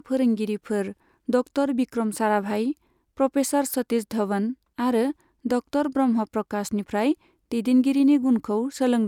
फोरोंगिरिफोर doctor Vikram Sarabhai, professor Satish Dhawan आरो doctor Brahm प्रकाशनिफ्राय दैदेनगिरिनि गुनखौ सोलोंदोंमोन।